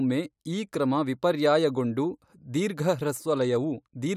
ಈ ಕ್ರಮ ವಿಪರ್ಯಾಯಗೊಂಡು ದೀರ್ಘಹ್ರಸ್ವಲಯವೂ,